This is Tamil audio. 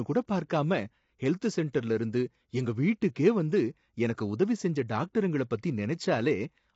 கூட பார்க்காம ஹெல்த் சென்டர்ல இருந்து எங்க வீட்டுக்கே வந்து எனக்கு உதவி செஞ்ச டாக்டருங்கள பத்தி நனைச்சாலே